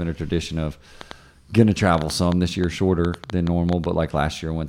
been a tradition of gonna travel some this year shorter than normal but like last year went